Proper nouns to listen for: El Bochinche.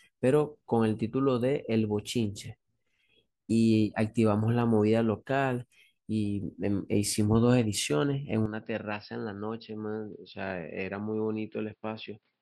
pero con el título de El Bochinche y activamos la movida local y em, e hicimos dos ediciones en una terraza en la noche, man. O sea, era muy bonito el espacio.